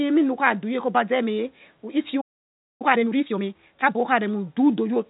emi na kha du ye̱ ebi azame ifio ukhare mhe u iri ifio mhe abor ukhare mhe u̱ du udo yorotor